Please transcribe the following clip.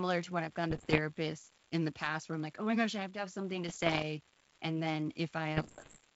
similar to what I've gone to therapists in the past, where I'm like, oh my gosh, I have to have something to say. And then if I